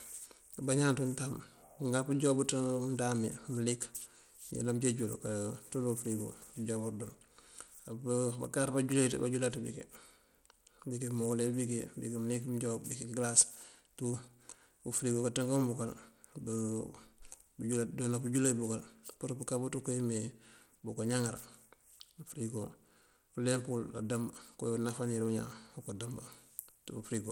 Bañaan ţí untab baŋal pënjuwáabin mëndáami mëlik bëyëlan kanjee mël bunkanţú dí ufërigo pënjuwáabëţin. Bakáaţ jule dí banjulaţ bíkí, bíkí mëwole bíkí mëlik mënjuwáab bíkí ngëlas tú ufërigo kanţënkun bëkël, bundoona pënjule bëkël pur pënká bëţ koowí mee bunkáñaŋara. Ufërigo uleemp wël adëmb. Koowí náfánir bañaan adëmb ţí fërigo.